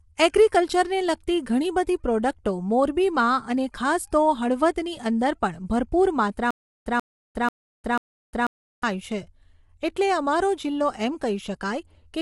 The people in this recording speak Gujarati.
એગ્રિકલ્ચરને લગતી ધણી બધી પ્રોડક્ટો મોરબીમાં અને ખાસ તો હળવદની અંદર પણ ભરપૂર માત્રામાં થાય છે. એટલે અમારો જિલ્લો એમ કહી શકાય કે